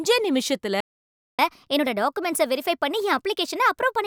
அஞ்சே நிமிஷத்துல என்னோட டாகுமெண்ட்ஸ வெரிஃபை பண்ணி என் அப்ளிகேஷன அப்ரூவ்